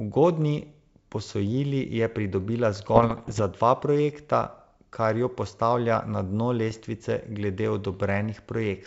Ugodni posojili je pridobila zgolj za dva projekta, kar jo postavlja na dno lestvice glede odobrenih projektov.